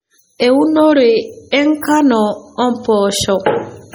Eunore enkano ompoosho.